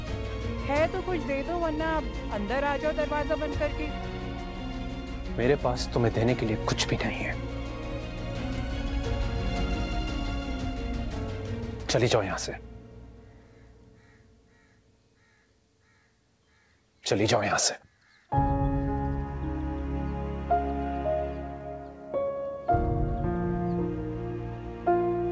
है तो कुछ दे दो वरना अंदर आ जाओ दरवाजा बंद करके मेरे पास तुम्हें देने के लिए कुछ भी नहीं है चली जाओ यहां से चली जाओ यहां से